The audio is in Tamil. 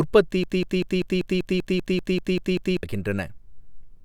உற்பத்தி உருவாகின்றன.